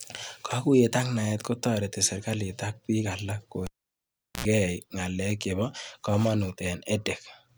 Kakuyet ak naet kotareti serikalit ak pik alak koyanchikei ng'alek chepo kamanut eng' EdTech